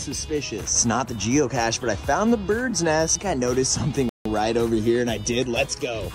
suspicious. It's not the geocache, but I found the bird's nest. I, I noticed something right over here and I did. Let's go.